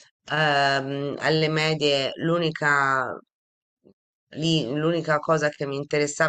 ehm, alle medie l'unica lì l'unica cosa che mi interessava,